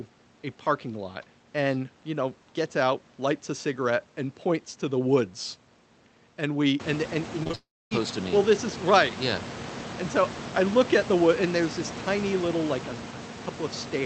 a parking lot, and you know gets out, lights a cigarette, and points to the woods and we and and, and what's supposed to mean? Well, this is right. Yeah. And so I look at the wood, and there's this tiny little like a, a couple of stairs,